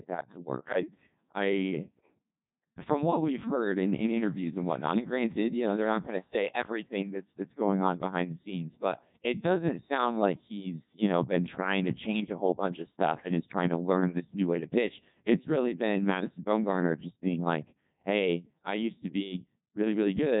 that to work. I, I from what we've heard in, in interviews and whatnot, and granted, you know, they're not going to say everything that's that's going on behind the scenes, but it doesn't sound like he's, you know, been trying to change a whole bunch of stuff and is trying to learn this new way to pitch. It's really been Madison Bumgarner just being like, hey, I used to be really, really good,